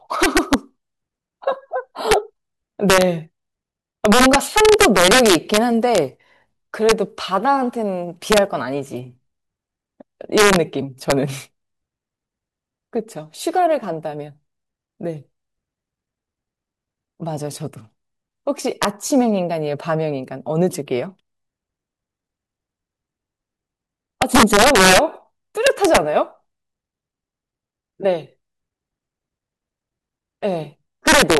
네. 뭔가 산도 매력이 있긴 한데, 그래도 바다한테는 비할 건 아니지. 이런 느낌, 저는. 그쵸. 휴가를 간다면. 네. 맞아요, 저도. 혹시 아침형 인간이에요? 밤형 인간? 어느 쪽이에요? 아, 진짜요? 왜요? 뚜렷하지 않아요? 네. 네. 그래도